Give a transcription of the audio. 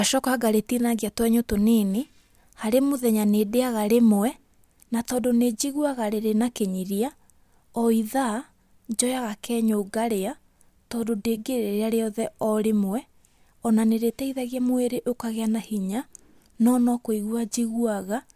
ngacoka ngarĩtinangia twenyũ tũnini. Harĩ mũthenya nĩ ndĩyaga rĩmwe, na tondũ nĩ njiguaga rĩrĩ na kĩnyiria, o i thaa njonyaga kenyũ ngarĩa tondũ ndingĩrĩrĩa rĩothe o rĩmwe. Ona ni rĩteithagia mwĩrĩ ũkagĩa na hinya, no nĩ kũigua njiguaga,